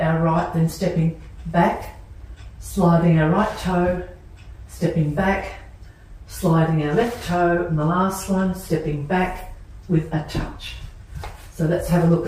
our right, then stepping back, sliding our right toe, stepping back, sliding our left toe, and the last one, stepping back with a touch. So let's have a look